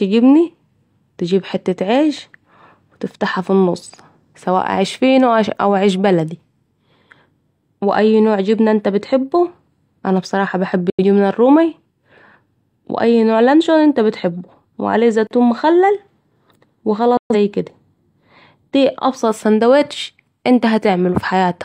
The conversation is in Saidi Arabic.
جبنه تجيب حتت عيش تفتحها في النص سواء عيش فينو أو عيش بلدي وتحط فيها أي نوع جبنه أنت بتحبه أنا بصراحة بحب الجبنه الرومي علية أي نوع لنشون أنت بتحبه عليه زتون مخلل وخلاص زي كده ، ده ابسط سندوتش أنت هتعملوا في حياتك